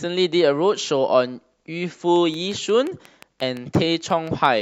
recently did a roadshow on Yu Foo Yee Shoon and Tay Chong Hai